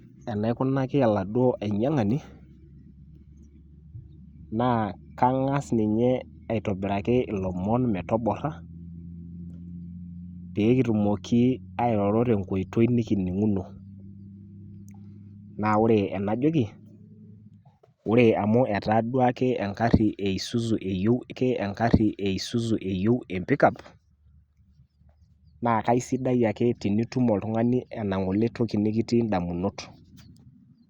enaikunaki oladuoo ainyiangani naa kangas ninye aitobiraki ilomon metobora pee kitumoki airoro tenkoitoi nikininguno naa ore enajoki , ore amu etaa duake engari e isuzu eyieu empikap naa kaisidai ake tenitum oltungani ena ngole ake toki nikitii ndamunot.